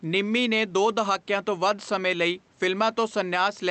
ਨਿੰਮੀ ਨੇ ਦੋ ਦਹਾਕਿਆਂ ਤੋਂ ਵੱਧ ਸਮੇਂ ਲਈ ਫਿਲਮਾਂ ਤੋਂ ਸੰਨਿਆਸ